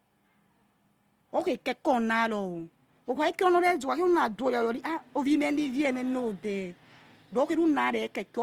okhei keke oná ru o ukhwke kiri onor re zeb ukhw uruna du oya to who yori ha ovie neh ni via enenode rikhe runa rekeke